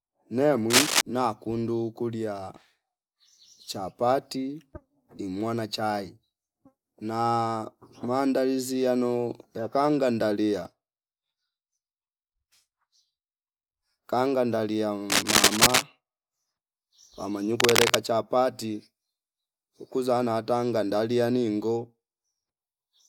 Neya mwi na kundu kulia chapati imwa na chai na maandili yano yakanga ndalia kanga ndalia ummama wamanya nyu kueleka chapati kuza na tanga ndali yaningo